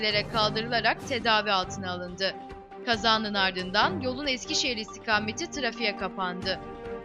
kaldırılarak tedavi altına alındı. Kazanın ardından yolun Eskişehir istikameti trafiğe kapandı.